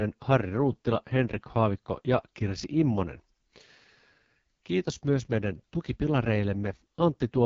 Harri Ruuttila, Henrik Haavikko ja Kirsi Immonen. Kiitos myös meidän tukipilareillemme Antti